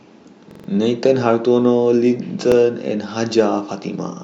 Nathan Hartono Lin Chen and Hajjah Fatimah